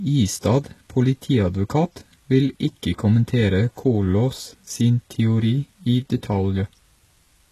Istad , politiadvokat , vil ikke kommentere Kolås sin teori i detalj.